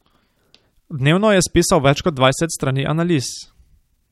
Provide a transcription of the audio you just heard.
Dnevno je spisal več kot dvajset strani analiz.